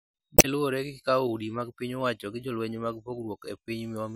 luwore gi kawo udi mag piny owacho gi jolweny mag pogruok e piny ma